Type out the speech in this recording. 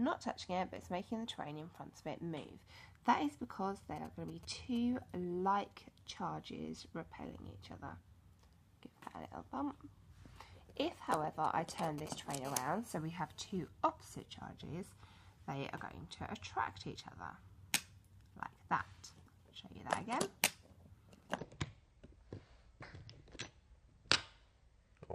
Not touching it, but it's making the train in front of it move. That is because there are going to be two like charges repelling each other. Give that a little bump. If, however, I turn this train around so we have two opposite charges, they are going to attract each other, like that. Show you that again.